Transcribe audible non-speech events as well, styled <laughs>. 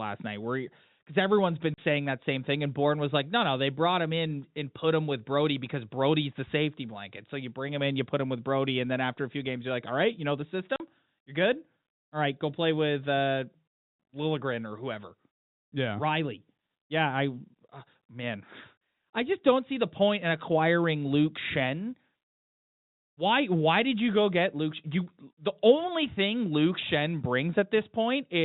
last night, where. He, because everyone's been saying that same thing. And Bourne was like, no, no, they brought him in and put him with Brodie because Brodie's the safety blanket. So you bring him in, you put him with Brodie, and then after a few games, you're like, all right, you know the system, you're good. All right, go play with uh, Liljegren or whoever. Yeah, Rielly. Yeah, I uh, man, <laughs> I just don't see the point in acquiring Luke Schenn why why did you go get Luke? You the only thing Luke Schenn brings at this point